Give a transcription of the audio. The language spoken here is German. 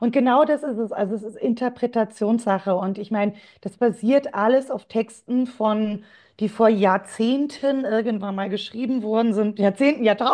Und genau das ist es. Also es ist Interpretationssache. Und ich meine, das basiert alles auf Texten von, die vor Jahrzehnten irgendwann mal geschrieben worden sind, Jahrzehnten,